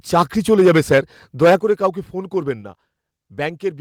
চাকরি চলে যাবে, স্যার। দয়া করে কাউকে ফোন করবেন না। ব্যাঙ্কের